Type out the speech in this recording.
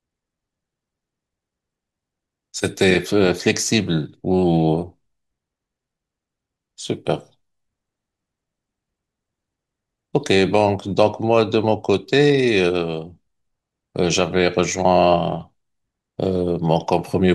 C'était euh, flexible ou super. Ok, donc, donc moi, de mon côté, euh, euh, j'avais rejoint Euh, bon, comme premier